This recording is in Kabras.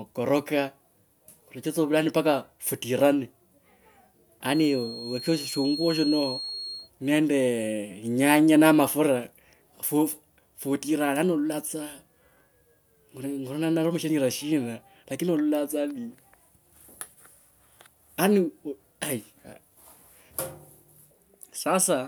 nokoraka, okoroche tsa vulayi mpaka futirane. Yaani shitunguo shino nende inyanya na mafura futirane yaani olalola tsa ngorwa narumishira lira shina lakini olalola tsa, yaani aah sasa